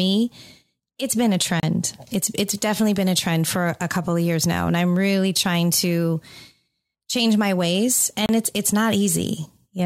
me, it's been a trend. It's it's definitely been a trend for a couple of years now. And I'm really trying to change my ways and it's it's not easy. You